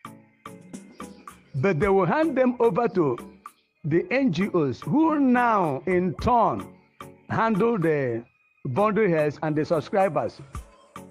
but they will hand them over to the NGOs who now in turn handle the bundle heads and the subscribers.